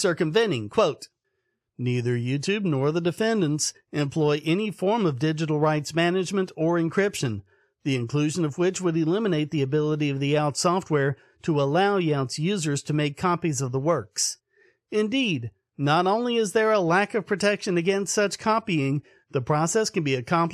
circumventing. Quote, Neither YouTube nor the defendants employ any form of digital rights management or encryption, the inclusion of which would eliminate the ability of the Yout software to allow Yout's users to make copies of the works. Indeed, not only is there a lack of protection against such copying, the process can be accomplished